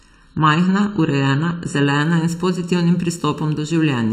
Majhna, urejena, zelena in s pozitivnim pristopom do življenja.